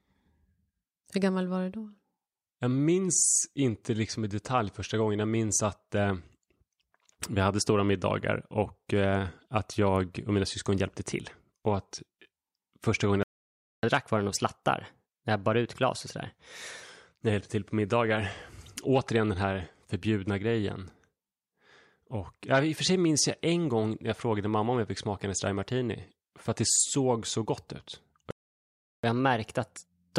Hur gammal var du då? Jag minns inte liksom i detalj första gången. Jag minns att eh, vi hade stora middagar och eh, att jag och mina syskon hjälpte till. Och att första gången jag drack var det nog slattar. När jag bar ut glas och sådär. När jag hjälpte till på middagar. Återigen den här förbjudna grejen. Och ja, i och för sig minns jag en gång när jag frågade mamma om jag fick smaka hennes dry martini. För att det såg så gott ut. Och jag märkte att